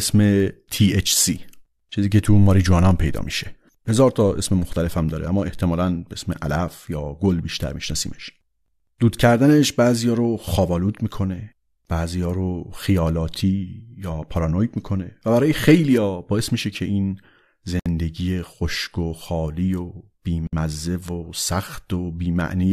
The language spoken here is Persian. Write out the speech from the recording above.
اسم THC چیزی که تو ماریجوانا هم پیدا میشه هزار تا اسم مختلف هم داره اما احتمالا به اسم علف یا گل بیشتر میشناسیمش دود کردنش بعضیا رو خوابالود میکنه بعضیا رو خیالاتی یا پارانوید میکنه و برای خیلیا باعث میشه که این زندگی خشک و خالی و بیمزه و سخت و بیمعنی